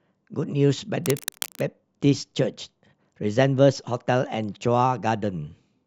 Good News Baptist Church Rendezvous Hotel and Chuan Garden